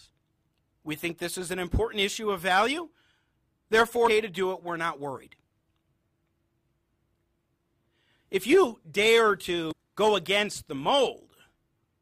We think this is an important issue of value, therefore, okay to do it. We're not worried. If you dare to go against the mold